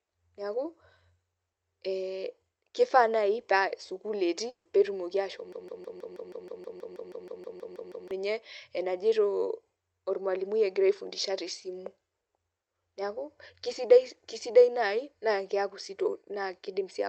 naa kifaanai paasukuul etii peetumoki aashom ninye enajeito olmalimui egira aifundisha tesimu. Neeku keisidai naayi nidim sii